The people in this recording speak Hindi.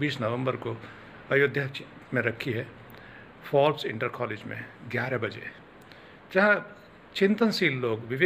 20 नवंबर को अयोध्या में रखी है फॉल्स इंटर कॉलेज में ग्यारह बजे जहाँ चिंतनशील लोग